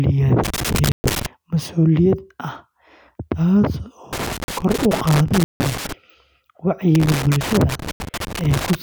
mas’uuliyad ah, taasoo kor u qaadaysa wacyiga bulshada ee ku